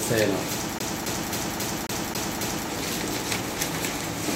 SI